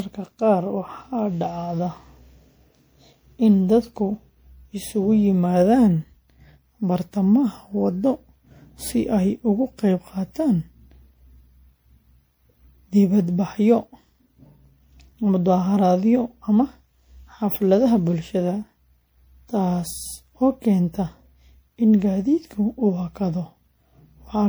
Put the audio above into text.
qaar waxaa dhacda in dadka ay isku yimaadaan bartamaha wadooyinka, si ay uga qaybqaataan banaanbaxyo, mudaaharaadyo, ama xafladaha bulshada, taas oo sababta in gaadiidku hakado. Waxaa